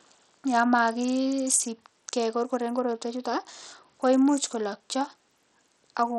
yamakisip kekorkoren korotwechuton, koimuch kolokyo ak